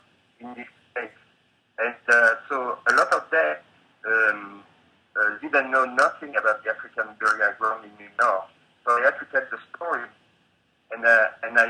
in this place. And uh, so a lot of them um, uh, didn't know nothing about the African burial ground in New York. So I had to tell the story, and uh, and I